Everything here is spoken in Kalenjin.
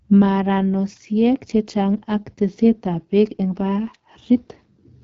maranosiek chechang ak teset ab beek en bariit